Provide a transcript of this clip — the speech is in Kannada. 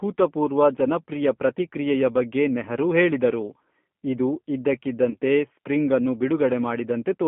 ಅಭೂತಪೂರ್ವ ಜನಪ್ರಿಯ ಪ್ರತಿಕ್ರಿಯೆಯ ಬಗ್ಗೆ ನೆಹರೂ ಹೇಳಿದರು, "ಇದು ಇದ್ದಕ್ಕಿದ್ದಂತೆ ಸ್ಪ್ರಿಂಗನ್ನು ಬಿಡುಗಡೆ ಮಾಡಿದಂತೆ